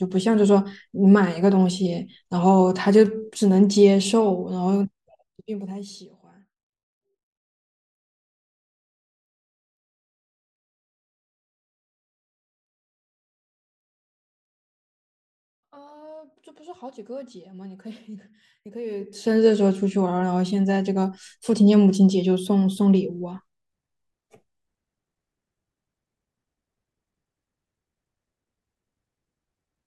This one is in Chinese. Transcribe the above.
就不像就说你买一个东西，然后他就只能接受，然后并不太喜欢。呃，这不是好几个节吗？你可以，你可以生日的时候出去玩儿，然后现在这个父亲节、母亲节就送送礼物啊。